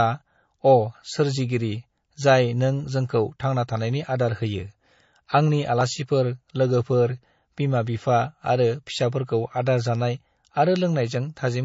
अ, सोरजिगिरि, जाय नों जोंखौ थांना थानायनि आदार होयो, आंनि आलासिफोर, लोगोफोर, बिमा-बिफा आरो फिसाफोरखौ आदार जानाय आरो लोंनायजों थाजिम